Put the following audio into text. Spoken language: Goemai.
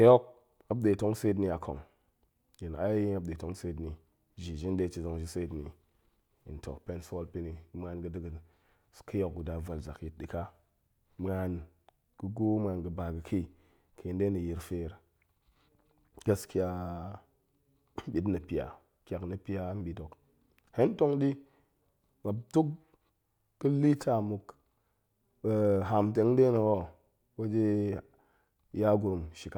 kee hok muop nɗe tong seet ni a kong, yin ayoo muop ɗe tong seet ni, ji ji ɗe ta̱ tong ji seet ni, yin to, pen sool pini ga̱ ma̱an ga̱ da̱ ga̱ kee hok guda vel zakyit ɗi ƙa, ma̱an ga̱ gwo, ma̱an ga̱ ba ga̱ kee, kee nɗe na̱ yil feer, gaskiya bit na̱ pia, ƙiak na̱ pia nɓit hok, hen tong ɗi, muop duk ga̱ litter muk hamteng nne na̱ ho waje yagurum shika